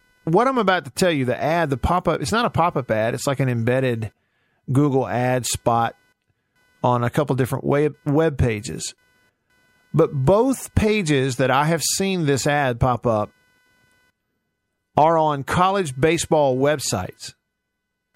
What I'm about to tell you, the ad, the pop up, it's not a pop up ad. It's like an embedded Google ad spot on a couple different web, web pages. But both pages that I have seen this ad pop up are on college baseball websites.